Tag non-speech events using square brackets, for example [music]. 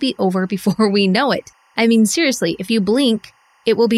be over [laughs] before we know it. I mean, seriously, if you blink, it will be